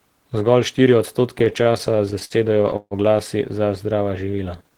Zgolj štiri odstotke časa zasedajo oglasi za zdrava živila.